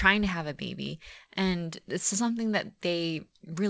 trying to have a baby. And this is something that they really